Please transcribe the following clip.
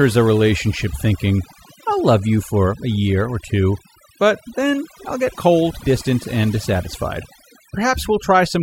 a relationship thinking, I'll love you for a year or two, but then I'll get cold, distant, and dissatisfied. Perhaps we'll try some